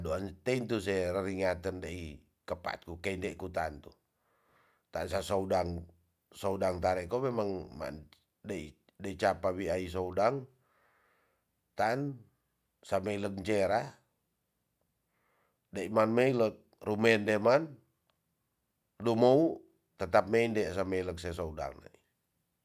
doan tentu se raringaten dei kepa ku keinde ku tantu tansa sou dang, sou dang tare ko memang man dei jarpa wi ai sou dang kan sabei lenjera dei man meilot rumrnde man dumou tetap meinde samlek sesou dang